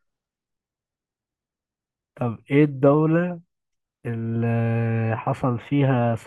طب ايه الدولة اللي حصل فيها